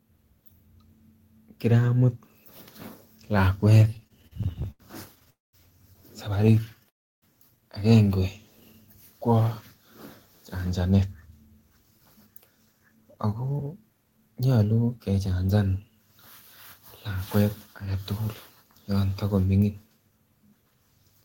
Kiramut lakwet sabarit agenge kwo chanaganet ako nyolu kevhanachan lakwet agetukul yon takomingin